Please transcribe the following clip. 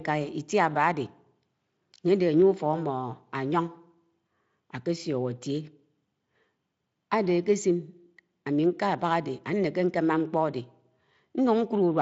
ítìaba ãde, ãnye ãde ãyie ũfo̱k ãmmo̱ ãyo̱n ãkẽsio̱k ãtie, ãde ãkesin ami ñka Abak ãde, ãneke ñkema ñkpo̱ ãde, ñun ñkud ũru̱a